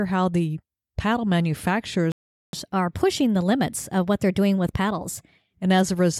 how the paddle manufacturers are pushing the limits of what they're doing with paddles, and as a